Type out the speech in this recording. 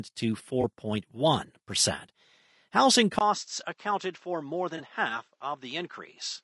to 4.1%. Housing costs accounted for more than half of the increase.